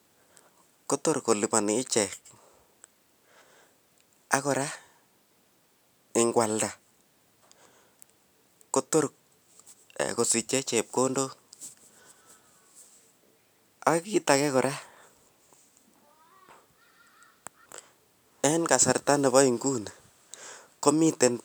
kotor koliboni ichek ak koraa ngwalda kotor kosiche chepkondook, ak kiit age koraa en kasarta nebo nguni komiten